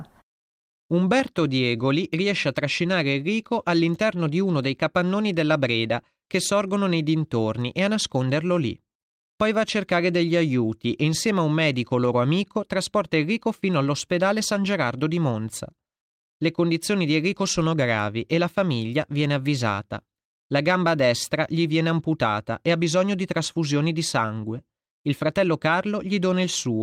Umberto Diegoli riesce a trascinare Enrico all'interno di uno dei capannoni della Breda che sorgono nei dintorni e a nasconderlo lì. Poi va a cercare degli aiuti e insieme a un medico loro amico trasporta Enrico fino all'ospedale San Gerardo di Monza. Le condizioni di Enrico sono gravi e la famiglia viene avvisata. La gamba destra gli viene amputata e ha bisogno di trasfusioni di sangue. Il fratello Carlo gli dona il suo